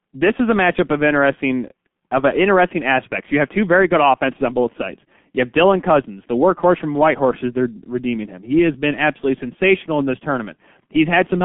this is a matchup of interesting of uh, interesting aspects. You have two very good offenses on both sides. You have Dylan Cozens, the workhorse from White Horses. They're redeeming him. He has been absolutely sensational in this tournament. He's had some